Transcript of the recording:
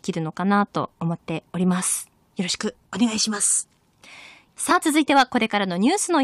きるのかなと思っております。よろしくお願いします。さあ続いてはこれからのニュースの